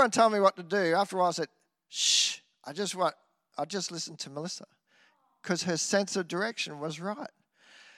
telling me what to do, after a while I said, "Shh, I just want, I just listened to Melissa, because her sense of direction was right."